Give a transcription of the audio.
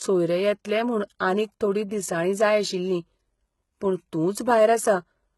सोयरे येतले म्हूण आनीक थोडीं दिसाळीं जाय आशिल्लीं, पूण तूंच भायर आसा